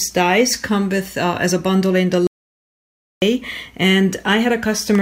dies come with uh, as a bundle in the day. And I had a customer